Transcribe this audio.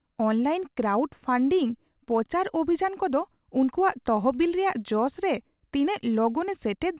online crowdfunding ᱯᱚᱪᱟᱨ ᱚᱵᱷᱤᱡᱟᱱ ᱠᱚᱫᱚ ᱩᱱᱠᱚᱣᱟᱜ ᱛᱚᱦᱚᱵᱤᱞ ᱨᱮᱭᱟᱜ ᱡᱚᱥ ᱨᱮ ᱛᱤᱱᱟᱹᱜ ᱞᱚᱜᱚᱱᱮ ᱥᱮᱴᱮᱨ